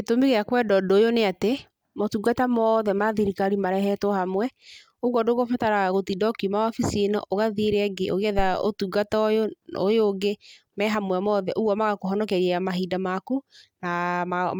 Gĩtũmi gĩa kwenda ũndũ ũyũ nĩ atĩ, motungata moothe ma thirikari marehetwo hamwe, ũguo ndũgũbatara gũtinda ũkiuma wabici ĩno, ũgathiĩ ĩrĩa ĩngĩ ũgĩetha ũtungata ũyũ, ũyũ ũngĩ, me hamwe mote, ũguo magakũhonokeria mahinda maku na